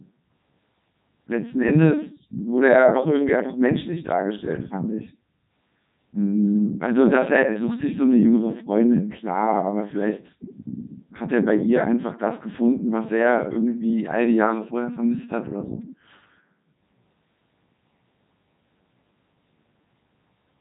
letzten Endes wurde er doch irgendwie einfach menschlich dargestellt, fand ich. Mm, Also, dass er, er sucht sich so eine jüngere Freundin, klar, aber vielleicht hat er bei ihr einfach das gefunden, was er irgendwie all die Jahre vorher vermisst hat oder so.